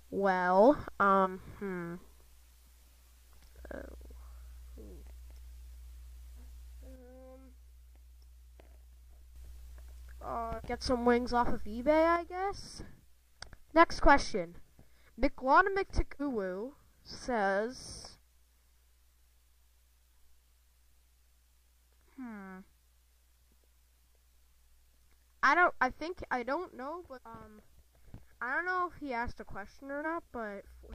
Well, um, hmm. Oh. Um, uh, get some wings off of eBay, I guess. Next question. McLaunaMcTikuwu says, I don't. I think I don't know, um, I don't know if he asked a question or not. But